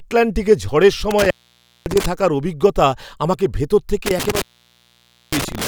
আটলান্টিকে ঝড়ের সময় থাকার অভিজ্ঞতা আমাকে ভিতর থেকে